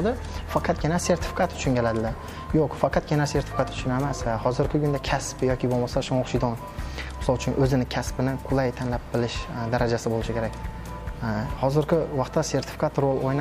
faqatgina sertifikat uchun keladilar yo'q faqatgina sertifikat uchun emas hozirgi kunda kasb yoki bo'lmasa shunga o'xshaydigan misol uchun o'zini kasbini qulay tanlab bilish darajasi bo'lishi kerak hozirgi vaqtda sertifikat rol